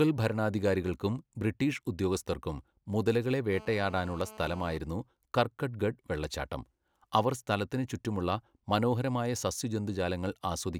ഭരണാധികാരികൾക്കും British ഉദ്യോഗസ്ഥർക്കും മുതലകളെ വേട്ടയാടാനുള്ള സ്ഥലമായിരുന്നു കർക്കട്ട്ഗഡ് വെള്ളച്ചാട്ടം, അവർ സ്ഥലത്തിന് ചുറ്റുമുള്ള മനോഹരമായ സസ്യജന്തുജാലങ്ങൾ ആസ്വദിക്കാൻ